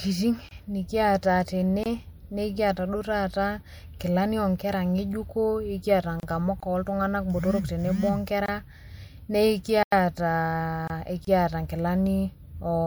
intokitin nekiata tene, ekiata duo taata inkilani onkera ng'ejuko, ekiata nkamuka oltung'ana botoro tenebo o nkera, nekiata nkilani